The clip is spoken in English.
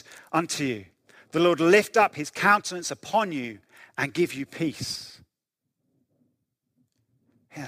unto you. The Lord lift up his countenance upon you and give you peace. Yeah,